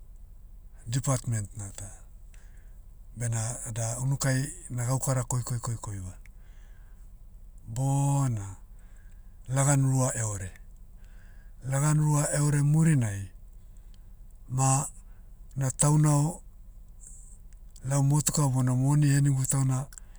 department na ta. Bena da unukai, na gaukara koikoi koikoiva. Bona, lagan rua eore. Lagan rua eore murinai, ma, na tau nao, lau motuka bona moni ehenigu tauna,